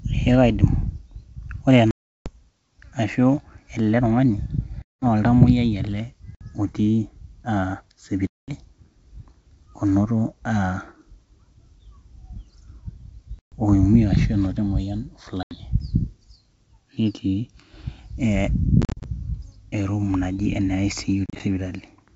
ee kaidim. ore ashu ele tung'ani naa oltamoyiai ele otii sipitali. onoto ,oimie ashu onoto emoyian fulani, netii e room naji ene ICU te sipitali.